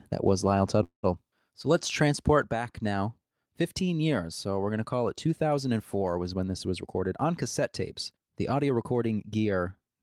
that was Lyle Tuttle. So let's transport back now 15 years. So we're going to call it 2004 was when this was recorded on cassette tapes. The audio recording gear that I